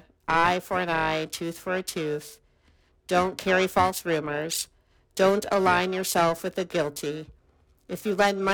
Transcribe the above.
eye for an eye, tooth for a tooth, don't carry false rumors, don't align yourself with the guilty. If you lend